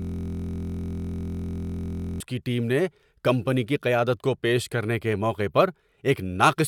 کی ٹیم نے کمپنی کی قیادت کو پیش کرنے کے موقع پر ایک ناقص